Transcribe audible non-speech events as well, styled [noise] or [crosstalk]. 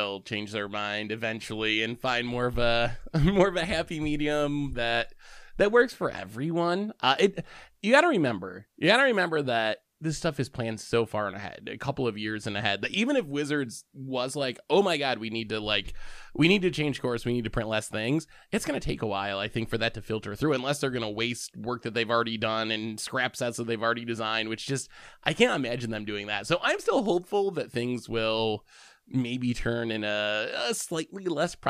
change their mind eventually and find more of a [laughs] more of a happy medium that that works for everyone. Uh, it you got to remember, you got to remember that this stuff is planned so far in ahead, a couple of years in ahead, that even if Wizards was like, oh my God, we need to like, we need to change course, we need to print less things, it's going to take a while, I think, for that to filter through, unless they're going to waste work that they've already done and scrap sets that they've already designed, which just, I can't imagine them doing that. So I'm still hopeful that things will maybe turn in a, a slightly less